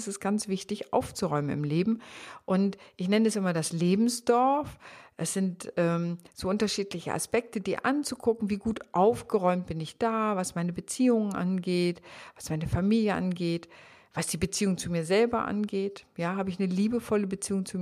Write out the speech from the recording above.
es ist ganz wichtig, aufzuräumen im Leben. Und ich nenne es immer das Lebensdorf. Es sind ähm, so unterschiedliche Aspekte, die anzugucken, wie gut aufgeräumt bin ich da, was meine Beziehungen angeht, was meine Familie angeht, was die Beziehung zu mir selber angeht. Ja, habe ich eine liebevolle Beziehung zu